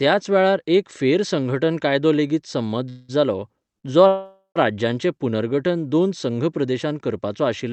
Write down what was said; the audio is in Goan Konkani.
त्याच वेळार एक फेरसंघठन कायदो लेगीत संमत जालो, जो राज्याचें पुनर्गठन दोन संघप्रदेशांत करपाचो आशिल्लो,